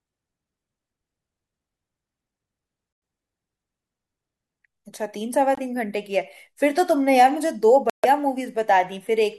अच्छा तीन सवा तीन घंटे की है फिर तो तुमने यार मुझे दो बढ़िया मूवीज बता दी फिर एक